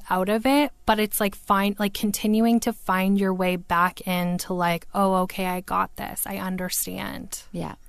out of it, but it's like find like continuing to find your way back into like, oh, okay, I got this. I understand. Yeah.